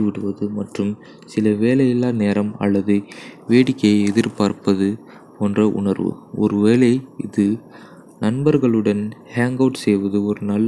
மற்றும் மரபுகளைக் கொண்டுள்ளது. சில முக்கிய இனக்குழுக்களில் Kikuyu, Luo, Luhya, Maasai, Kalenjin மற்றும் ஸ்வாஹிலி ஆகியவை அடங்கும். ஒவ்வொரு குழுவிற்கும் தனித்துவமான ஆடை, இசை, நடனம் மற்றும் திருவிழாக்கள் போன்ற தனித்துவமான கலாச்சார நடைமுறைகள் உள்ளன. இனப் பன்முகத்தன்மை என்பது நாட்டின் வரையறுக்கும்